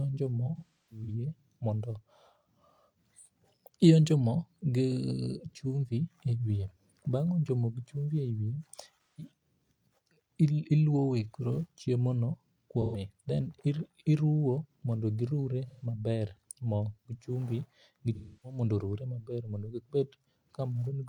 ionjo moo ei wiye mondo, ionjo moo gi chumvi e wiye, bang onjo moo gi chumbi e wiye, iluowe koro chiemo no kuome, then iruwo mondo giruwe maber moo gi chumbi gi mondo oruwe maber mondo gibet ni moro nigi